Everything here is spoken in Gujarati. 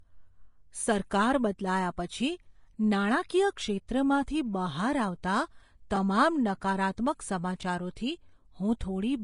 સરકાર બદલાયા પછી નાણાકીય ક્ષેત્રમાંથી બહાર આવતા તમામ નકારાત્મક સમાચારોથી હું થોડી